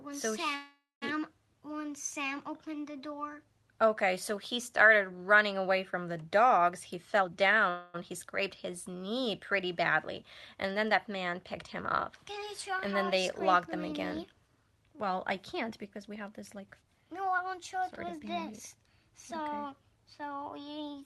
when so Sam he... when Sam opened the door. Okay, so he started running away from the dogs. He fell down. He scraped his knee pretty badly, and then that man picked him up. Can you show And then they locked them again. Knee? Well, I can't because we have this like. No, I won't show it with this. So okay. so you